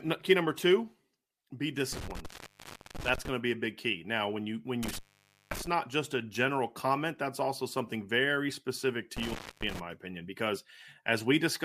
key number two be disciplined going to be a big key now when you when not just a general comment that's also something very specific to my opinion because as we discussed